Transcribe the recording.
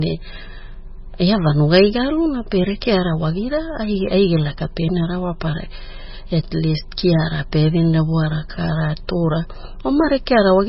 ne ia vanugai ga'aluna pe rekeara wagira ai gelaka piaina rawaparai, at least kia'ara pe venira pe waveaina vuara ka'ara twora. Oma rekeara